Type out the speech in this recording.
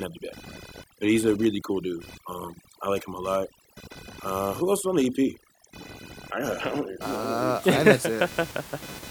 have to do that. But he's a really cool dude. Um, I like him a lot. Uh, who else is on the EP? I, I uh, and that's it.